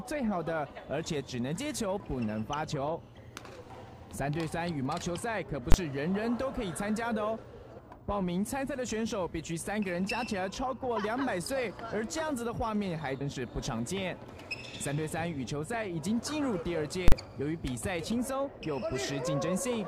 最好的，而且只能接球，不能发球。三对三羽毛球赛可不是人人都可以参加的哦。报名参赛的选手必须三个人加起来超过两百岁，而这样子的画面还真是不常见。三对三羽球赛已经进入第二届，由于比赛轻松又不失竞争性，